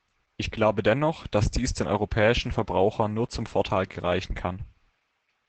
Ich glaube dennoch, dass dies den europäischen Verbrauchern nur zum Vorteil gereichen kann.